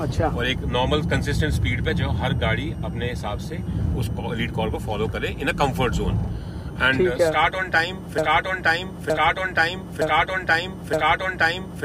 अच्छा और एक नॉर्मल कंसिस्टेंट स्पीड पे जो हर गाड़ी अपने हिसाब से उस लीड कॉल को फॉलो करे in a comfort zone and uh, start on time